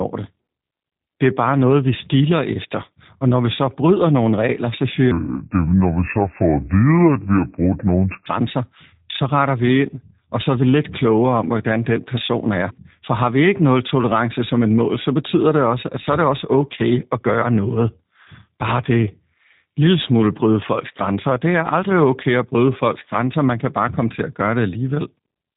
det. Det er bare noget, vi stiler efter. Og når vi så bryder nogle regler, så siger, det, når vi så får at vide, at vi har brudt nogens grænser, så retter vi ind, og så er vi lidt klogere om, hvordan den person er. For har vi ikke nul-tolerance som et mål, så betyder det også, at så er det også okay at gøre noget. Bare det lille smule bryde folks grænser, og det er aldrig okay at bryde folks grænser, man kan bare komme til at gøre det alligevel.